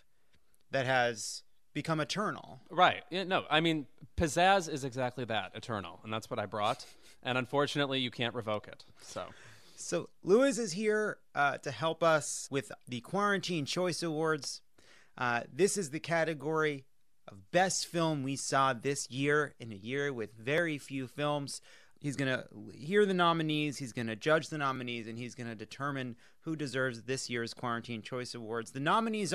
that has become eternal. Right. Yeah, no, I mean, pizzazz is exactly that, eternal, and that's what I brought. And unfortunately, you can't revoke it. So. So, Louie is here uh, to help us with the Quarantine Choice Awards. Uh, this is the category of best film we saw this year in a year with very few films. He's going to hear the nominees, he's going to judge the nominees, and he's going to determine who deserves this year's Quarantine Choice Awards. The nominees